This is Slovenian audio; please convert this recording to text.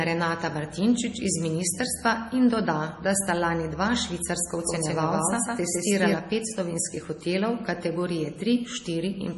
Renata Martinčič iz ministrstva in doda, da sta lani dva švicarska ocenjevalca testirala pet slovenskih hotelov, kategorije tri, štiri in